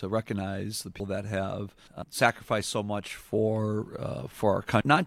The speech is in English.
to recognize the people that have sacrificed so much for uh, for our country, not